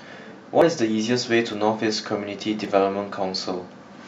what is the easiest way to North East Community Development Council